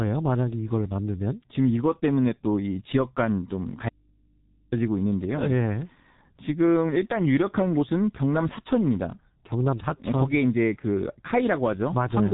거예요? 만약에 이걸 만들면? 지금 이것 때문에 또 이 지역 간 좀 빚어지고 있는데요. 예. 지금 일단 유력한 곳은 경남 사천입니다. 경남 사천. 거기에 이제 그 카이라고 하죠. 맞아요. 한국